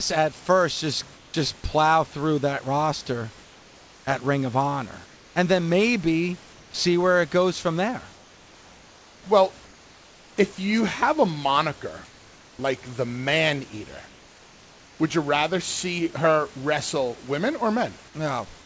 at first just just plow through that roster at Ring of Honor and then maybe see where it goes from there. Well, if you have a moniker like the man eater, would you rather see her wrestle women or men? No,